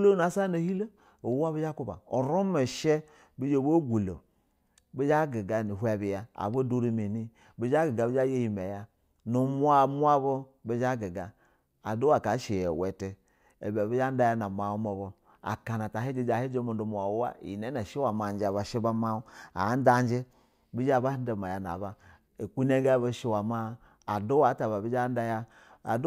gulonono no hin lo uwa bu zha ba ku ba unimɛ shɛ bizhɛ ba gulo ba guga nu hinbu ya abu durɛ mani bizha guga baya iyɛ mayɛ muma bu bizha ba guga adua ka ushɛ iyɛ utɛ ibɛ abizha ba daya numwa mubu akana ahin jijɛ shɛ wada jɛ bɛ bizha ba duna ya nu ba ukuna ga bu shɛ uwɛ ma adua ata abu zha bada, adua